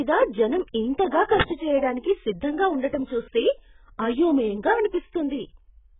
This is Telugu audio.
మీద జనం ఇంతగా ఖర్చు చేయడానికి సిద్ధంగా ఉండటం చూస్తే అయోమయంగా అనిపిస్తుంది.